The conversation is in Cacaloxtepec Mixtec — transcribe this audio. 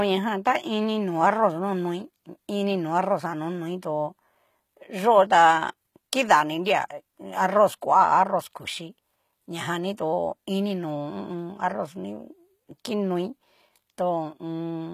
ñajan ta ini no arroz no noi, ini no arroz jan nonoi tó yó ta kidaninria, arroz koa a arroz kuchí, ñajan ni tó iin ni no ho o on. arroz kinoi tó ho o on.